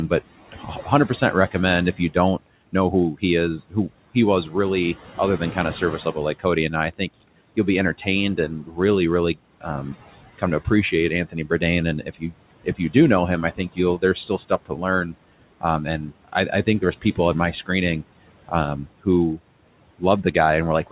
But 100% recommend if you don't know who he is, who he was really, other than kind of service level like Cody and I. I think you'll be entertained and really really. Um, come to appreciate Anthony Bourdain. And if you if you do know him, I think you'll there's still stuff to learn. Um, and I, I think there's people at my screening um, who loved the guy and were like we're